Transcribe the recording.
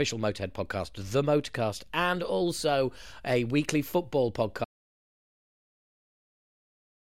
official Motorhead podcast, The Motorcast, and also a weekly football podcast